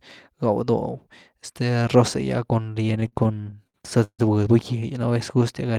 gáw doh este roz’e gy’ah cun riee ni cun zët budy gúh gýe, gustyas gá